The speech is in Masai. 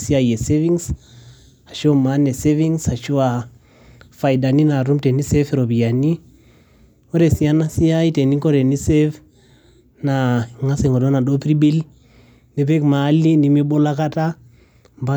esiai e savings ashu maana e savings ashua faidani natum teni save iropiyiani wore sii ena siai teninko teni save naa ing'as aing'oru enaduo pirbil nipik mahali nimibol akata ampaka